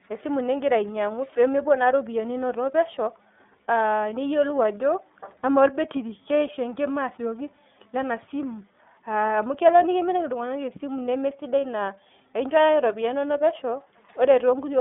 esimu nigira ainyangu pee, mepuo naa iropiyiani inonok pesho, niyiolou ajo amaa olbetiri keishu enkima asioki lena simu. Amu kelo nikimira ki iltung'anak esimu nemesidai naa inchooyo ake iropiyiani inonok pesho ore too inkuti